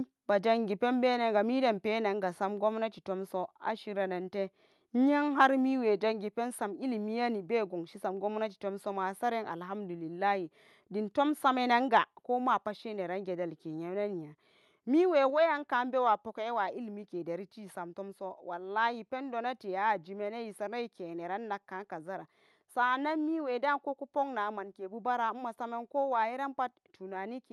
bajangipen benega sam gwabnati tumso ashirannente iya harmewe jangipen sam ilimi ani beginshi sam gwabnati, tomsoma saren alhamdulillahi dimtum samen nanga kumapat sheneran gedalke yeniyan miwe weyanka bewa pogen iwa ilimi ke deriti samtumso wallahi pendoneteyan ajimenen isaranen ikye neran nakka kazaran, sa'an nan miweda kokupogna mankebubara masanen ko wayiranpat tunanike